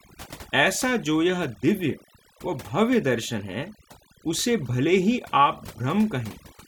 ऐसा जो यह दिव्य वह भव्य दर्शन है उसे भले ही आप भ्रम कहें